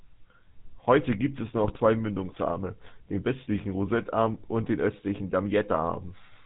Heute gibt es nur noch zwei Mündungsarme: den westlichen Rosette-Arm und den östlichen Damietta-Arm.